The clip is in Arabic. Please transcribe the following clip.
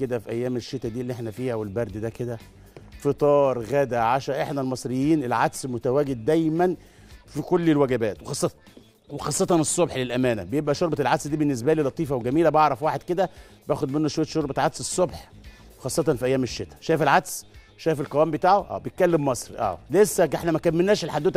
كده في ايام الشتاء دي اللي احنا فيها والبرد ده كده فطار غدا عشاء احنا المصريين العدس متواجد دايما في كل الوجبات وخاصه وخاصة الصبح للأمانة بيبقى شوربة العدس دي بالنسبة لي لطيفة وجميلة بعرف واحد كده باخد منه شوية شوربة عدس الصبح خاصة في أيام الشتاء شايف العدس شايف القوام بتاعه اه بيتكلم مصر اه لسه احنا ما كملناش الحدوتة